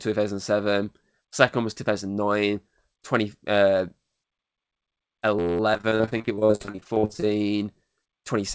2007, second was 2009, 2011, uh, I think it was, 2014, 27